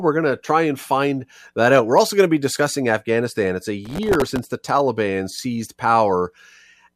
we're going to try and find that out. We're also going to be discussing Afghanistan. It's a year since the Taliban seized power,